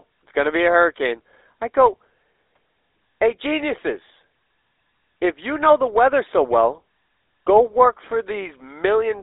it's going to be a hurricane. I go, hey, geniuses, if you know the weather so well, go work for these million